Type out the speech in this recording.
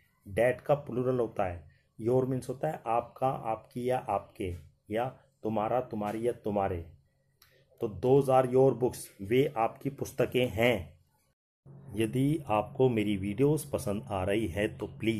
that का plural होता है योर मीन्स होता है आपका आपकी या आपके या तुम्हारा तुम्हारी या तुम्हारे तो दोज आर योर बुक्स वे आपकी पुस्तकें हैं यदि आपको मेरी वीडियोस पसंद आ रही है तो प्लीज़